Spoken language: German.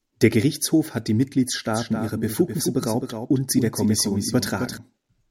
Der Gerichtshof hat die Mitgliedstaaten ihrer Befugnisse beraubt und sie der Kommission übertragen.